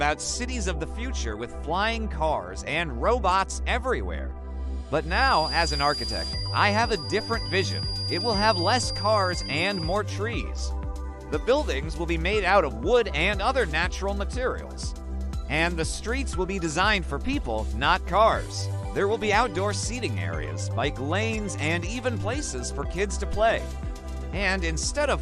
about cities of the future with flying cars and robots everywhere. But now, as an architect, I have a different vision. It will have less cars and more trees. The buildings will be made out of wood and other natural materials. And the streets will be designed for people, not cars. There will be outdoor seating areas, bike lanes, and even places for kids to play. And instead of